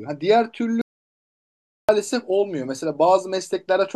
Ha, diğer türlü maalesef olmuyor. Mesela bazı mesleklerde çok